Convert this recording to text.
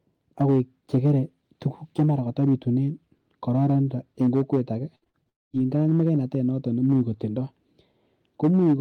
ak koek che kere tuguk chemara katabitunen kororonindo en kokwet age kotinynge ak megeinatonoto ne imuch kotindo, komuch